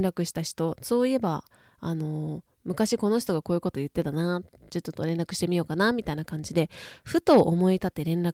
絡した人、そういえば、あの、昔この人がこういうこと言ってたな、ちょっと連絡してみようかな、みたいな感じで、ふと思い立って連絡